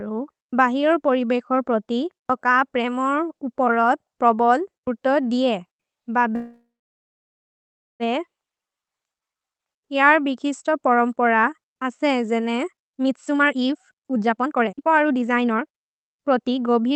बहिओर् परिबेखोर् प्रोति ओक प्रेमोर् उपोरोत् प्रोबोल् उतोदिए बबे इअर् बिखिस्तो परम्पोर असे एजेने मित्सुमर् इफ् उज्जपोन् कोरे। तिपो अरु दिजैनोर् प्रोति गोबिर्